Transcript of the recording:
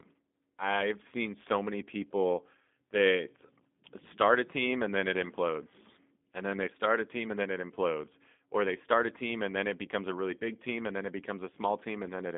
I've seen so many people that start a team and then it implodes, and then they start a team and then it implodes, or they start a team and then it becomes a really big team and then it becomes a small team and then it